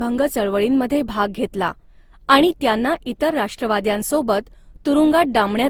चळवळींमध्ये भाग घेतला आणि त्यांना इतर राष्ट्रवाद्यांसोबत तुरुंगात डांबण्यात